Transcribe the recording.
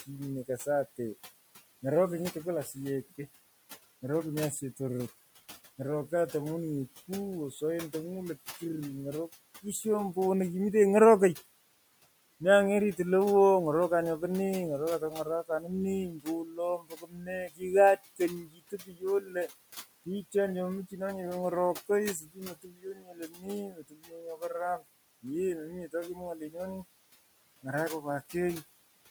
chi nyino kasate. ng’orokinyi asiyech tukwol tukwul ko. ng’orokinyi asiyech tororot. ng’orokoy ata mununy’eku. osoyontang’u lokurr. ny’orokisho ombowono kimetenyi ng’orokoy. me any’eritu lo awo. ny’orokon nyopo nee. ny’orokan takung’arakinin nee. ombowolo. ombo kumnee kighooch kony. kitapyo lo. pich choni. cho momichinonye keny’orokoi. sijui motopyo lenee. motopyo nye nyo karam. Yee. mominye to kimwaa lenyoni. ny’arukokwa kei